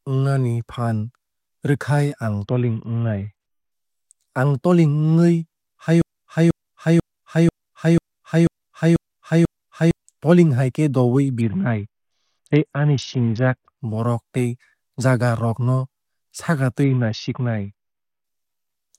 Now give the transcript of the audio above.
wngnani phaan rwkhai ang toling wngnai. Ang toling wngwui hayung Toling hai khe dowui birnai tei ani sinijak borok tei jaga rok no sakatwui nasignai.